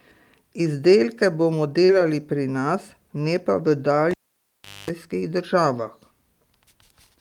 Izdelke bomo delali pri nas, ne pa v daljnih azijskih državah.